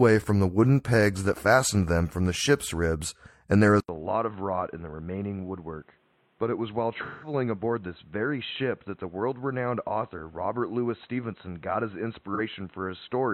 away from the wooden pegs that fastened them from the ship's ribs, and there is a lot of rot in the remaining woodwork. But it was while traveling aboard this very ship that the world renowned author Robert Louis Stevenson got his inspiration for his stories